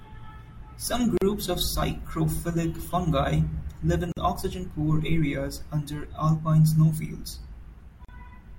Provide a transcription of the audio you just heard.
Some groups of psychrophilic fungi live in oxygen-poor areas under alpine snowfields.